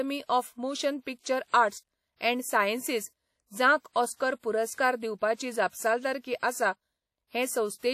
of Motion Picture Arts and Sciences जांक Oscar पुरस्कार दिवपाची जापसालदारकी आसा हे संस्थेचो